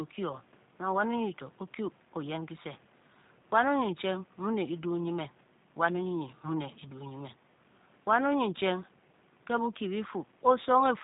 o kye o, wan onyinyi to o kyu oyen kise. wan onyincheng mu ne edu nyi emen, wan onyinyi mu ne edu nyi men, wan onyincheng ke Bokyi byi-fu o-song ng e